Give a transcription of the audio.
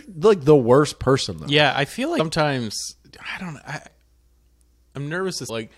like the worst person though. Yeah, I feel like sometimes I don't. I, I I'm nervous to like